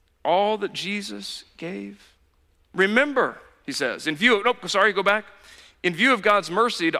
all that Jesus gave? Remember, he says, in view of, nope, sorry, go back. In view of God's mercy, to